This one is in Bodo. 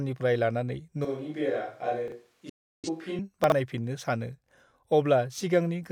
खथानिफ्राय लानानै न'नि बेरा आरो फिन बानायफिन्नो सानो, अब्ला सिगांनि